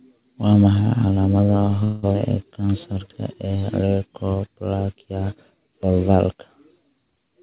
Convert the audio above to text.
Waa maxay calaamadaha hore ee kansarka ee leukoplakia vulvarka?